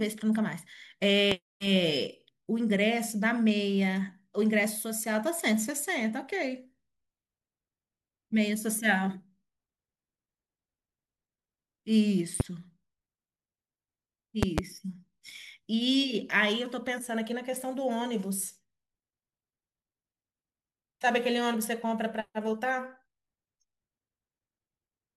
vez para nunca mais. É, é, o ingresso da meia, o ingresso social tá cento e sessenta, ok. Meia social. Isso, isso. E aí eu tô pensando aqui na questão do ônibus. Sabe aquele ônibus que você compra para voltar?